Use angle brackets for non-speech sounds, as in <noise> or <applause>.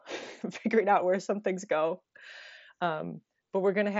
<laughs> figuring out where some things go. Um, but we're going to